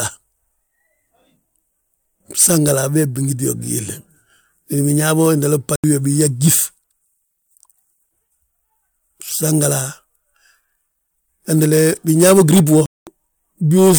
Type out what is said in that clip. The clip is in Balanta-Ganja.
ngi bsangala ngi bee, bingiti yo giisle. Wini binyaa bo bbali bo, biyaa gyíŧ, bsangala, biyaa bo grib wo. Byuusi,